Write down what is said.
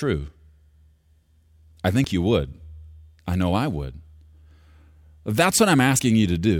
true? I think you would. I know I would. That's what I'm asking you to do.